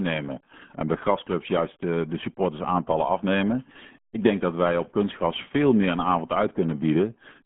toenemen. En bij grasclubs juist de, de supportersaantallen afnemen. Ik denk dat wij op kunstgras veel meer een avond uit kunnen bieden.